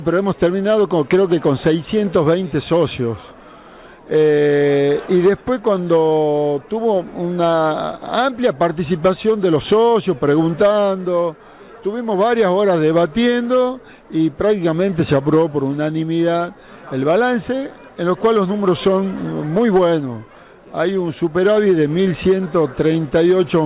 pero hemos terminado con, creo que con 620 socios. Eh, y después cuando tuvo una amplia participación de los socios preguntando, tuvimos varias horas debatiendo y prácticamente se aprobó por unanimidad el balance, en los cual los números son muy buenos. Hay un superávit de 1.138